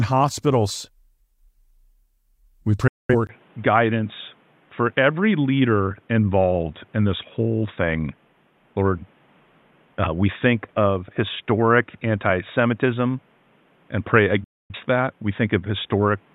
hospitals. We pray for guidance for every leader involved in this whole thing. Lord, uh, we think of historic anti Semitism and pray against that. We think of historic